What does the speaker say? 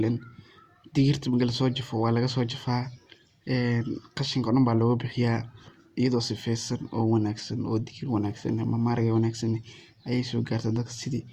ilen ,digirta mari laso jafo waa lagasojafaa qashinka oo dhan baa loga bixiyaa iyado sifeysan oo wanagsan oo digir wanagsan ah ama maharage wanagsan ah ayey so garta dadka sidhi